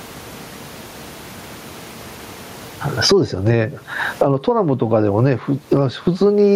そうですよね。あの、トラムとかでもね、ふ、あ普通に